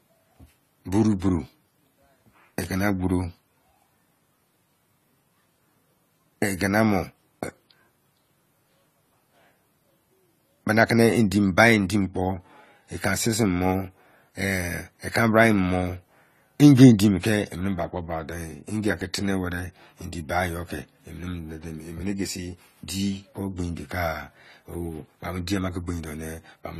buru gboroegina mọ gba ma kẹ ba indi kpọ a nẹ sisa mọ ehn ka bra mọ indi kẹ ba kpo ba dẹn mi, indi bayọ ke mẹnẹ mo kezi di bọ bi indi ba, o mẹnẹ